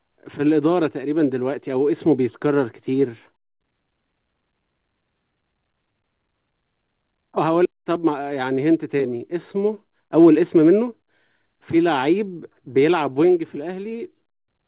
في الإدارة تقريبا دلوقتي أو اسمه بيتكرر كتير أو هقول طب ما يعني هنت تاني اسمه أول اسم منه في لعيب بيلعب وينج في الأهلي